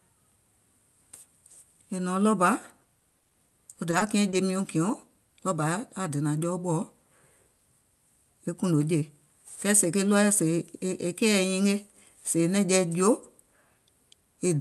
Mìŋ nɔ̀ɔŋ ɗɔɔ bȧ wo Dayà kiɛ̀ŋ jeim nyuùŋ kìɛɔ̀ŋ, ɗɔɔ bà ka dènȧŋ jɔɔ ɓɔ̀ɔ wèè e kùùnò jèe, kɛɛ sèè ke ɗɔɔɛ̀ sèè e keìɛ nyinge sèè nɛ̀ŋjeɛ̀ juo, mìŋ